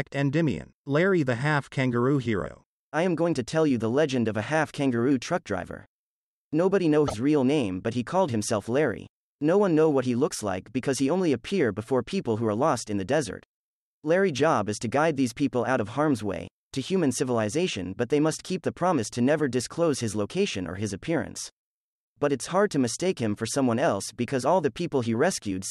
Endymion Larry the Half Kangaroo Hero. I am going to tell you the legend of a half kangaroo truck driver. Nobody know his real name but he called himself Larry. No one know what he looks like because he only appear before people who are lost in the desert. Larry job is to guide these people out of harm's way, to human civilization, but they must keep the promise to never disclose his location or his appearance. But it's hard to mistake him for someone else because all the people he rescued